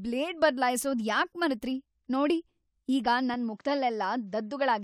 Blade ಬದ್ಲಾಯ್ಸೋದ್ ಯಾಕ್ ಮರೆತ್ರಿ? ನೋಡಿ ಈಗ ನನ್ ಮುಖದಲ್ಲೆಲ್ಲ ದದ್ದುಗಳಾಗಿವೆ!